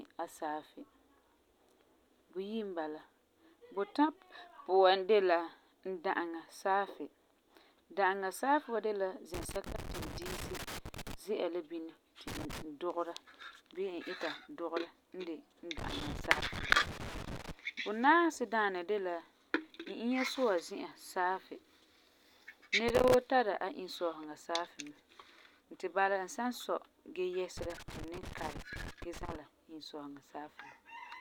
a saafi, buyi n bala. Butã puan de la n da'aŋa saafi, da'aŋa saafi wa de la zɛsɛka ti n diisi zi'a la bini ti n dugera bii n ita dugera n de n da'aŋa saafi. Bunaasi daana de la n inya sua zi'an saafi. Nera woo tari a insɔɔseŋa saafi mɛ, ti bala la n san sɔ' gee yɛsera ti n kparɛ gee zala n insɔɔseŋa saafi la.